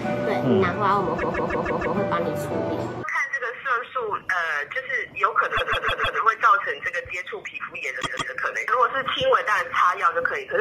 对，拿回来我们会帮你处理。看这个色素，呃，就是有可能会造成这个接触皮肤炎的可能。是轻微，当然擦药就可以。可